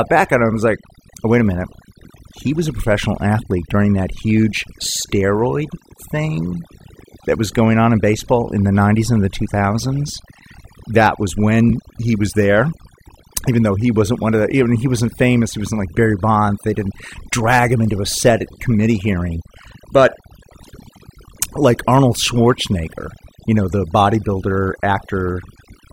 back on it, I was like, oh, wait a minute. He was a professional athlete during that huge steroid thing that was going on in baseball in the 90s and the 2000s. That was when he was there even though he wasn't one of the, even he wasn't famous, he wasn't like Barry Bonds. They didn't drag him into a Senate committee hearing, but like Arnold Schwarzenegger, you know, the bodybuilder, actor,